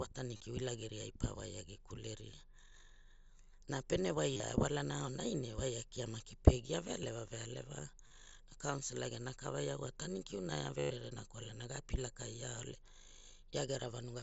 tanikiu ila geriai pa woiagi kuleria na pere waria e walana aunai ne waia kia maki pe gia vealeve vealeva na councillor gera kavarai ne a tanikiu na e a verere na kwalana ga apilakaia ole ia gera vanuga